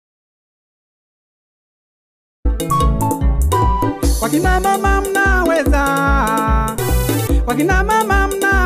Wakina mama mnaweza, wakina mama